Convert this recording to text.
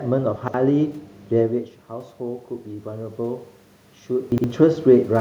segment of highly leveraged household could be vulnerable should interest rate